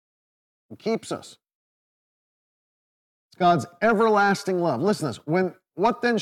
keeps us. It's God's everlasting love. Listen to this. When, what then